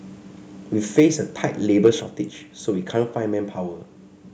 we face a tight labour shortage so we can't find manpower